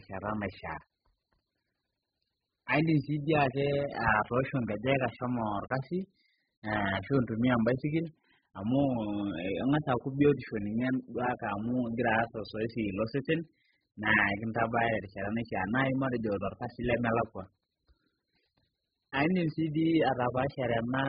terishata naishaa Aidim taa sii dii ake atoosho ngejek ashomo olkasi ashu intumia em'baisikil amu eng'as aaku biyotisho ninye duake amu igira aas osoezi losesen naa kintabaya terishata naishaa naai matejo tolkasi lemelakua Aindim taa sii dii atapaashare ena